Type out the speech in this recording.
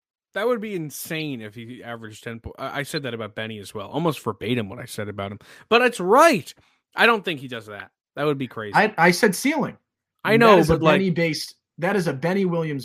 That would be insane if he averaged 10 points. I said that about Benny as well, almost verbatim what I said about him. But it's right. I don't think he does that. That would be crazy. I, I said ceiling. I know, that is but a like, Benny based that is a Benny Williams